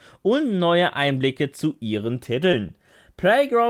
und neue Einblicke zu ihren Titeln. Playground